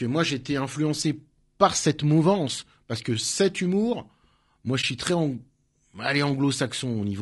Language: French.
moi j'étais influencé par cette mouvance parce que cet humour, moi je suis très anglo-saxon au niveau